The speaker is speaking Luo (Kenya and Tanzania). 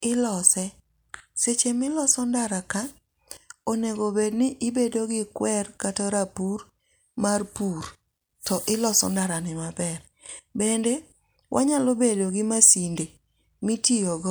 ilose. Seche miloso ndara ka onego bed ni ibedo gi kwer kata rapur mar pur, to iloso ndara ni maber. Bende wanyalo bedo gi masinde mitiyo